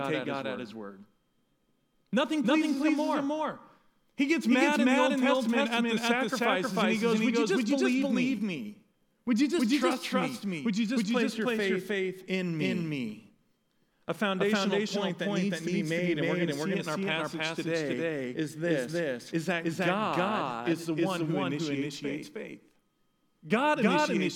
take God at His word. Nothing pleases Him more. He gets mad in the Old Testament at the sacrifices and he goes, Would you just believe me? Would you just trust me? Would you just place your faith in me? A foundational point that needs to be made, and we're going to see it in our passage today, is this is that God is the one who initiates faith. God